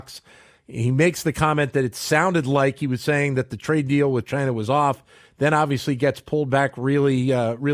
He makes the comment that it sounded like he was saying that the trade deal with China was off. Then obviously gets pulled back really, uh, really